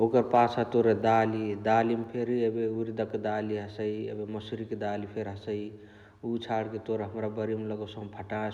ओकर पाछा तोर दाली । दालिमा फेरी एबे उरिदक दाली हसइ एबे मासुरिक दाली फेरी हसइ । उ छाणके तोर हमरा बारीमा लगोसहु भटासु